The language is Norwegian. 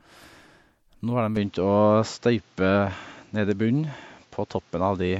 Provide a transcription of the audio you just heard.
Nå har dem begynt å støype nedi bunn, på toppen av de